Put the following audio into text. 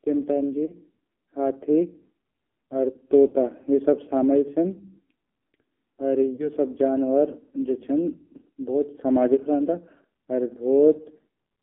चिंपैंजी हाथी तोता शामिल छन और इ सब जानवर बहुत सामाजिक रैंदा। और बहुत